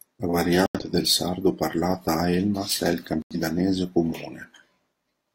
La variante del sardo parlata a Elmas è il campidanese comune.